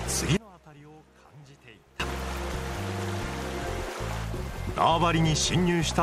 次の辺りを感じていた縄張りに侵入した